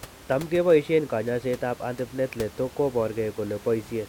Tam keboisien kanyaiset ab antiplatelet to koborgei kole boisiee